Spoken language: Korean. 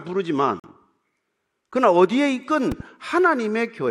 부르지만 그러나 어디에 있건 하나님의